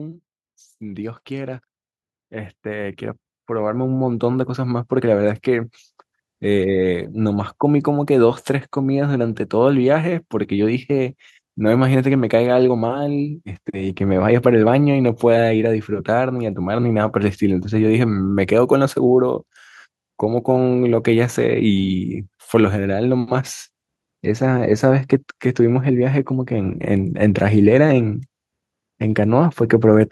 si Dios quiera, este, quiero probarme un montón de cosas más porque la verdad es que Eh, nomás comí como que dos, tres comidas durante todo el viaje porque yo dije, no imagínate que me caiga algo mal, este, y que me vaya para el baño y no pueda ir a disfrutar ni a tomar ni nada por el estilo. Entonces yo dije, me quedo con lo seguro, como con lo que ya sé y por lo general nomás esa, esa vez que, que estuvimos el viaje como que en, en, en Trajilera, en, en canoa, fue que probé